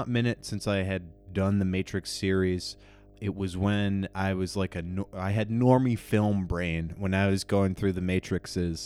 minute since I had done the Matrix series it was when I was like a I had normie film brain when I was going through the matrices